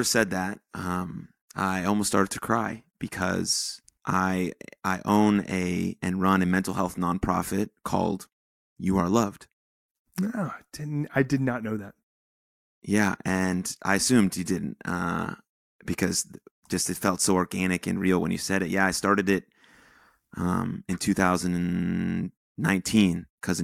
said that, um, I almost started to cry because I I own a and run a mental health nonprofit called You Are Loved. No, I didn't I did not know that. Yeah, and I assumed you didn't, uh, because just it felt so organic and real when you said it. Yeah, I started it um, in 2019, because in